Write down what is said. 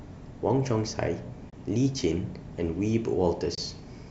Wong Chong Sai Lee Tjin and Wiebe Wolters